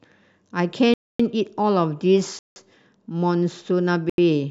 I can't eat all of this Monsunabe